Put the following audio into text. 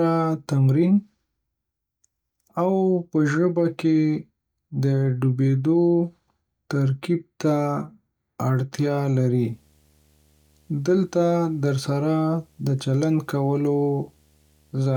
تمرین، او په ژبه کې ډوبیدو ترکیب ته اړتیا لري. دلته د دې سره د چلند کولو